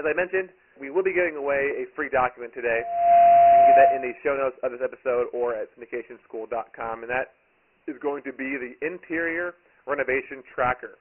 As I mentioned, we will be giving away a free document today. You can get that in the show notes of this episode or at syndicationschool.com. And that is going to be the interior renovation tracker.